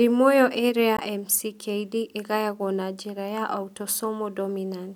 Mĩrimũ ĩyo ĩĩrĩ ya MCKD ĩgayagwo na njĩra ya autosomal dominant.